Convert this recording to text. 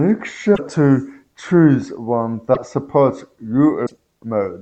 make sure to choose one that supports rootless mode.